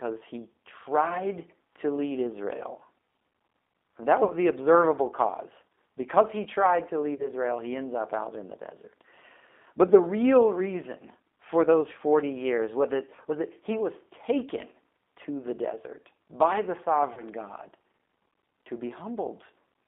because he tried to lead Israel. And that the observable cause. Because he tried to lead Israel, he ends up out in the desert. But the real reason for those 40 years was that, was that he was taken to the desert by the sovereign God to be humbled,